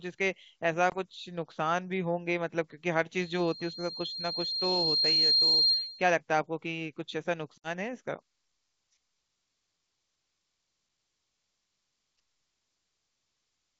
इसके ऐसा कुछ नुकसान भी होंगे मतलब क्योंकि हर चीज जो होती है उसके साथ कुछ ना कुछ तो होता ही है तो क्या लगता है आपको कि कुछ ऐसा नुकसान है इसका